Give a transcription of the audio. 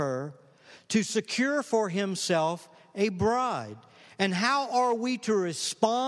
her to secure for himself a bride. And how are we to respond